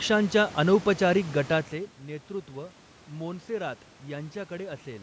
अपक्षांच्या अनौपचारिक गटाचे नेतृत्व मोन्सेरात यांच्याकडे असेल.